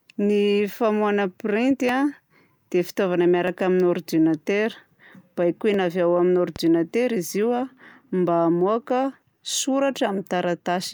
Ny famoahana printy a dia fitaovana miaraka amin'ny ordinateur. Baikona avy ao amin'ny ordinateur izy io a mba hamoaka soratra amin'ny taratasy.